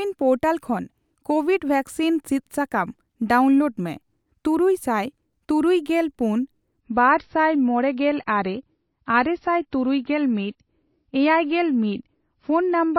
portal ᱠᱷᱚᱱ Covid vaccine ᱥᱤᱫ ᱥᱟᱠᱟᱢ ᱰᱟᱣᱩᱱᱞᱳᱰ ᱢᱮ ᱛᱩᱨᱩᱭ ᱥᱟᱭ ᱛᱩᱨᱩᱭ ᱜᱮᱞ ᱯᱩᱱ, ᱵᱟᱨ ᱥᱟᱭ ᱢᱚᱲᱮ ᱜᱮᱞ ᱟᱨᱮ ,ᱟᱨᱮ ᱥᱟᱭ ᱛᱩᱨᱩᱭ ᱜᱮᱞ ᱢᱤᱛ ,ᱮᱭᱟᱭ ᱜᱮᱞ ᱢᱤᱛ ᱯᱷᱚᱱ ᱱᱚᱢᱵᱚᱨ